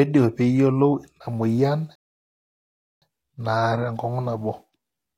vedio pee iyiolou ina mweyian naar enkong'u nabo